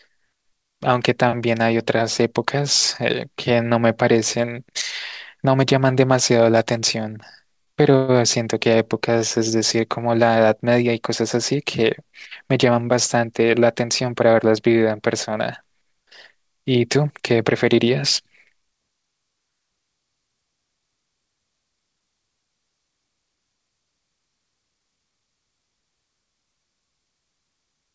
aunque también hay otras épocas eh, que no me parecen, no me llaman demasiado la atención. Pero siento que hay épocas, es decir, como la Edad Media y cosas así, que me llaman bastante la atención para haberlas vivido en persona. ¿Y tú qué preferirías?